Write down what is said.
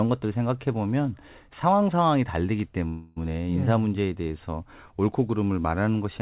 것들을 생각해 보면 상황 상황이 달리기 때문에 예. 인사 문제에 대해서 옳고 그름을 말하는 것이